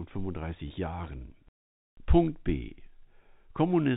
und 35 Jahren. Punkt B. Kommunismus